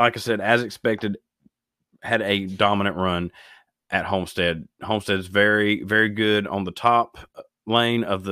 like I said, as expected, had a dominant run at Homestead. Homestead is very, very good on the top uh, lane of the